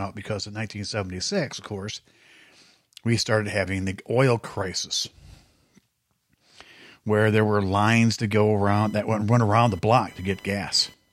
out because in 1976, of course, we started having the oil crisis where there were lines to go around that went run around the block to get gas.